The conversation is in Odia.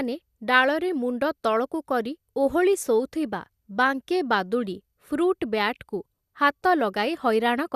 ଡାଳରେ ମୁଣ୍ଡ ତଳକୁ କରି ଓହଳି ଶୋଉଥିବା ବାଙ୍କେ ବାଦୁଡ଼ି ଫ୍ରୁଟ୍ ବ୍ୟାଟ୍‌କୁ ହାତ ଲଗାଇ ହଇରାଣ